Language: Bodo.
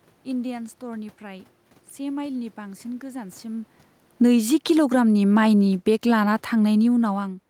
इन्डियान स्ट'रनिफ्राय से माइलनि बांसिन गोजानसिम नैजि किल'ग्रामनि मायनि बेग लाना थांनायनि उनाव आं